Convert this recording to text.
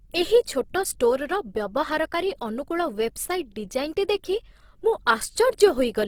ଏହି ଛୋଟ ଷ୍ଟୋର୍‌ର ବ୍ୟବହାରକାରୀ ଅନୁକୂଳ ୱେବ୍‌ସାଇଟ୍‌ ଡିଜାଇନ୍‌ଟି ଦେଖି ମୁଁ ଆଶ୍ଚର୍ଯ୍ୟ ହୋଇଗଲି।